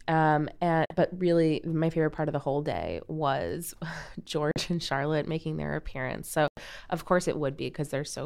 Um and but really my favorite part of the whole day was George and Charlotte making their appearance. So of course it would be because they're so